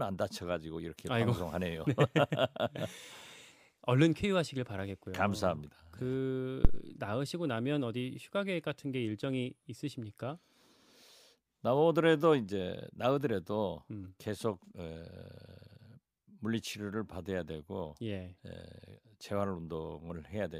안 다쳐가지고 이렇게 아이고. 방송하네요. 네. 얼른 쾌유하시길 바라겠고요. 감사합니다. 그 나으시고 나면 어디 휴가 계획 같은 게 일정이 있으십니까? 나오더라도 이제 나으더라도 음. 계속 에, 물리치료를 받아야 되고 예. 에, 재활 운동을 해야